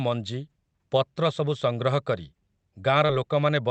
ମଞ୍ଜି, ପତ୍ରସବୁ ସଂଗ୍ରହ କରି, ଗାଁର ଲୋକମାନେ